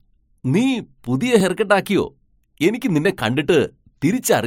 ,നീ പുതിയ ഹെയർകട്ട് ആക്കിയോ ! എനിക്ക് നിന്നെ കണ്ടിട്ട് തിരിച്ചറിയാനേ